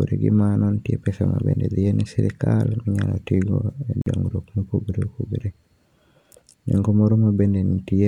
gi mano nitie pesa madhi ne sirikal makonyo minyalo tigo e dongruok mopogore opogore. Nengo moro mabende nitie